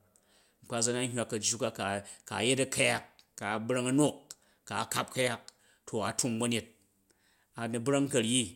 nkpa zu na n hywa ka̱jju ka ku̱ a̱yet a̱kuyate kua̱ bra̱ng a̱nok, ku̱ a kap ku̱yak to a tung ba̱nyet a̱nu̱ brang ka̱ryi,